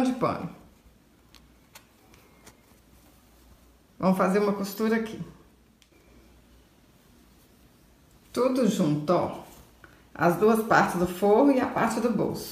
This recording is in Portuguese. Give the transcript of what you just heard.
de pano. Vamos fazer uma costura aqui. Tudo junto, ó. As duas partes do forro e a parte do bolso.